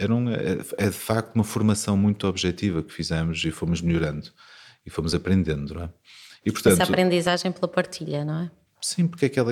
eram, é, é de facto uma formação muito objetiva que fizemos e fomos melhorando e fomos aprendendo, não é? E, portanto, Essa aprendizagem pela partilha, não é? Sim, porque é aquela